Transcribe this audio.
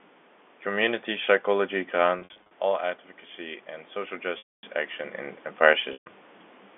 Community psychology grounds all advocacy and social justice action in empiricism.